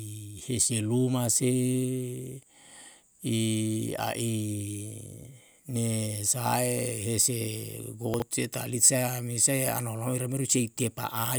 hi si luma se i ne sahae hese got talit sa mesae an olama wera meri seitia pa'ai